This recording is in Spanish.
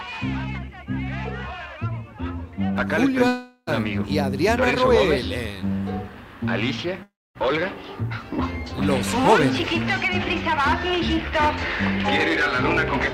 Acá les presento un amigo. y Adriana Roel Alicia, Olga. Los jóvenes. chiquito, qué deprisa mijito. Quiero ir a la luna con que